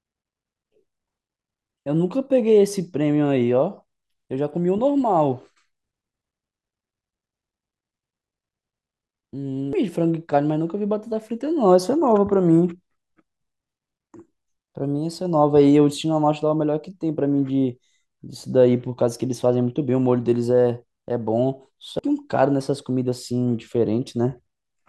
Eu nunca peguei esse prêmio aí, ó. Eu já comi o normal. Hum, comi de frango e carne, mas nunca vi batata frita, não. Essa é nova pra mim. Pra mim, essa é nova. E o Destino à Morte lá é o melhor que tem pra mim de, disso daí, por causa que eles fazem muito bem. O molho deles é, é bom. Só pouquinho caro nessas comidas assim, diferentes, né?